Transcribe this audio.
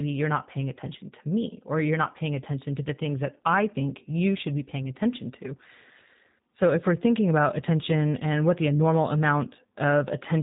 you're not paying attention to me or you're not paying attention to the things that I think you should be paying attention to. So, if we're thinking about attention and what the normal amount of attention